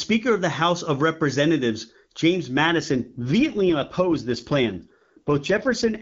Speaker of the House of Representatives James Madison vehemently opposed this plan. Both Jefferson